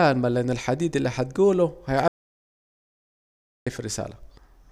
مكالمة لأن الكلام الي هتجوله هيعبر الي في الرسالة